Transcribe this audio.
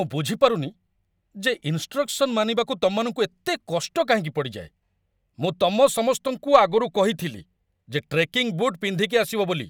ବୁଝିପାରୁନି ଯେ ଇନ୍‌ଷ୍ଟ୍ରକ୍‌ସନ୍‌ ମାନିବାକୁ ତମମାନଙ୍କୁ ଏତେ କଷ୍ଟ କାହିଁକି ପଡ଼ିଯାଏ । ମୁଁ ତମ ସମସ୍ତଙ୍କୁ ଆଗରୁ କହିଥିଲି ଯେ ଟ୍ରେକିଂ ବୁଟ୍ ପିନ୍ଧିକି ଆସିବ ବୋଲି ।